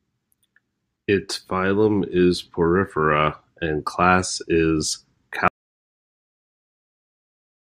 Its Phylum is Porifera and Class is